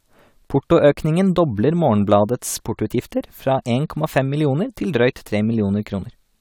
Portoøkningen dobler Morgenbladets portoutgifter fra 1.5 millioner til drøyt tre millioner kroner.